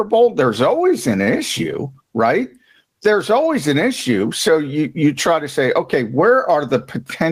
Bowl, there's always an issue, right? there's always an issue. So you you try to say, okay, where are the potential